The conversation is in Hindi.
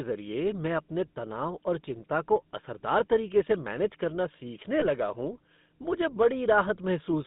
ज़रिए, मैं अपने तनाव और चिंता को असरदार तरीके से मैनेज करना सीखने लगा हूँ, मुझे बड़ी राहत महसूस